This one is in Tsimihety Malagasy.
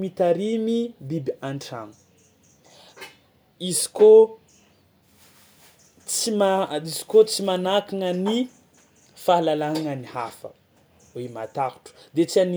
mitarimy biby an-tragno izy kôa tsy ma- izy kôa tsy manakagna ny fahalalahanan'ny hafa le matahotro, de tsy